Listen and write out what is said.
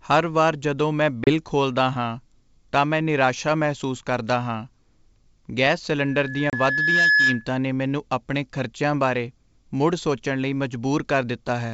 ਹਰ ਵਾਰ ਜਦੋਂ ਮੈਂ ਬਿੱਲ ਖੋਲ੍ਹਦਾ ਹਾਂ, ਤਾਂ ਮੈਂ ਨਿਰਾਸ਼ਾ ਮਹਿਸੂਸ ਕਰਦਾ ਹਾਂ। ਗੈਸ ਸਿਲੰਡਰ ਦੀਆਂ ਵਧਦੀਆਂ ਕੀਮਤਾਂ ਨੇ ਮੈਨੂੰ ਆਪਣੇ ਖ਼ਰਚਿਆਂ ਬਾਰੇ ਮੁੜ ਸੋਚਣ ਲਈ ਮਜਬੂਰ ਕਰ ਦਿੱਤਾ ਹੈ।